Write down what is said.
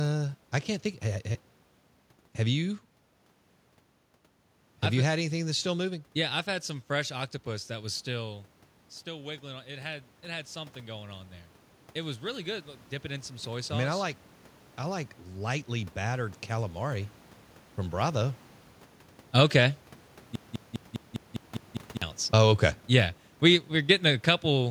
Uh, I can't think. Have you? Have I've, you had anything that's still moving? Yeah, I've had some fresh octopus that was still still wiggling. It had it had something going on there. It was really good. Look, dip it in some soy sauce. I mean, I like I like lightly battered calamari from Bravo. Okay. counts. Oh, okay. Yeah, we we're getting a couple.